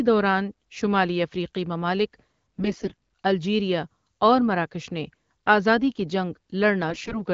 دوران ، شمالی افریقی ممالک مصر ، الجیریا اور مراکش نے آزادی کی جنگ لڑنا شروع